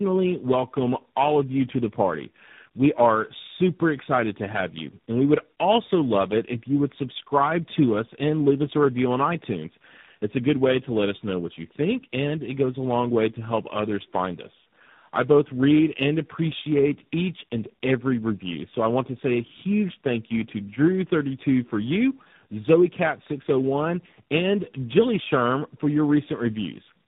welcome all of you to the party. We are super excited to have you, and we would also love it if you would subscribe to us and leave us a review on iTunes. It's a good way to let us know what you think, and it goes a long way to help others find us. I both read and appreciate each and every review. So I want to say a huge thank you to Drew32 for you, ZoeCat601, and Jilly Sherm for your recent reviews.